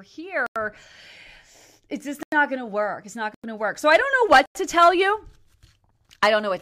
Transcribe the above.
here, it's just not going to work. It's not going to work. So I don't know what to tell you. I don't know what